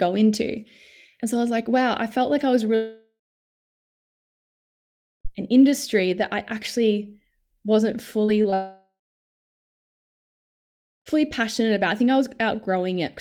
go into and so i was like wow i felt like i was really an industry that i actually wasn't fully fully passionate about. I think I was outgrowing it because